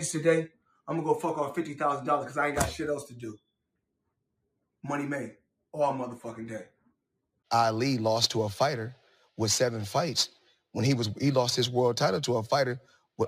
today, I'm going to go fuck off $50,000 because I ain't got shit else to do. Money made all motherfucking day. Ali lost to a fighter with seven fights when he was he lost his world title to a fighter with